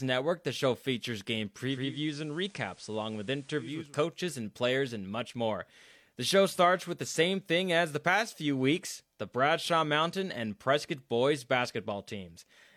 network, the show features game previews and recaps, along with interviews with coaches and players and much more. The show starts with the same thing as the past few weeks the Bradshaw Mountain and Prescott boys basketball teams,